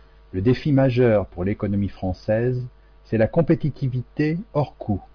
Le défi majeur pour l’économie française, c’est la compétitivité hors coût.